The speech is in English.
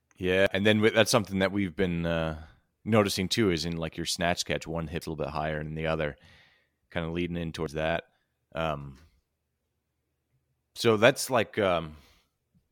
Yeah, and then that's something that we've been uh, noticing too is in like your snatch catch, one hip's a little bit higher than the other, kind of leading in towards that. Um, so that's like, um,